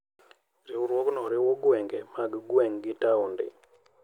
Riwruokno riwo gwenge mag gweng' gi taonde.